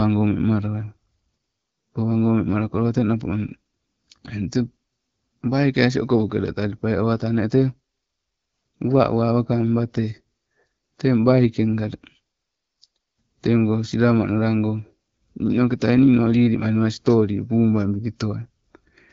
memalawa, pawago wemalakolo teng eng nappo eng teng baikee assin okopoke awa talipai awa tanee tee uwa uwa wakang watee teng baikeng gaa ulle, tegoo silama nalago ninoketai ninoo lilimalima stoli bung abilitoai.